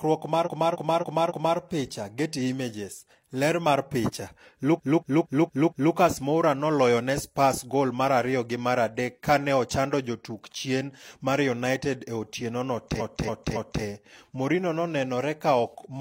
Chakruok mar picha, Getty Images. Ler mar picha, Lucas Moura noloyo ne Spurs gol mar ariyo gi maradek kane ochando jotuk chien mar United e otieno no tee. Mourinho nonenore ka ok